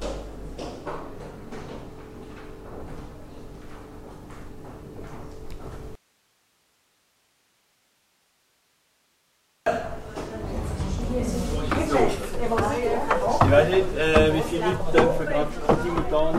niet uh, wie Philippe dürfen gerade simultan